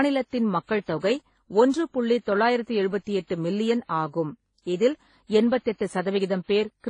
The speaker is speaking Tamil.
மாநிலத்தின் மக்கள் தொகை ஒன்று புள்ளி தொள்ளாயிரத்தி எழுபத்தெட்டு மில்லியன் ஆகும், இதில் எண்பத்தெட்டு சதவிகிதம் பேர்